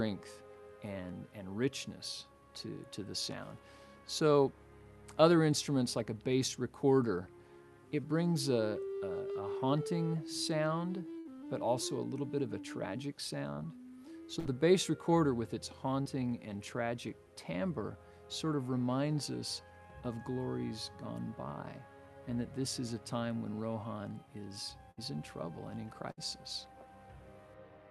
strength and, and richness to, to the sound. So other instruments like a bass recorder, it brings a, a, a haunting sound, but also a little bit of a tragic sound. So the bass recorder with its haunting and tragic timbre sort of reminds us of glories gone by and that this is a time when Rohan is, is in trouble and in crisis.